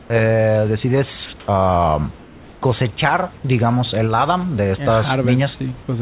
eh, decides cosechar, digamos, el Adam de estas niñas.